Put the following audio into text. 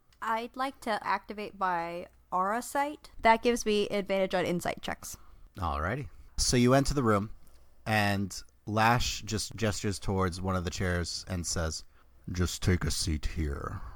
I'd like to activate my aura sight. That gives me advantage on insight checks. Alrighty. So you enter the room, and Lash just gestures towards one of the chairs and says, Just take a seat here.